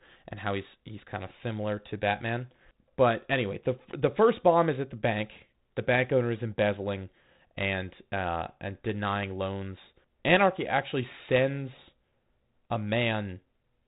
and how he's he's kind of similar to Batman. But anyway, the the first bomb is at the bank. The bank owner is embezzling and uh, and denying loans. Anarchy actually sends a man